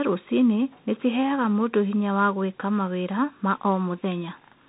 rũciinĩ nĩ ciheaga mũndũ hinya wa gwĩka mawĩra ma o mũthenya